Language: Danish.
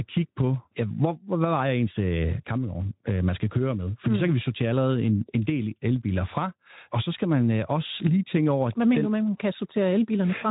at kigge på, ja, hvor, hvor, hvad var jeg ens øh, campingvogn, øh, man skal køre med? Fordi mm. så kan vi sortere allerede en, en del elbiler fra, og så skal man øh, også lige tænke over... Hvad mener den, du med, at man kan sortere elbilerne fra?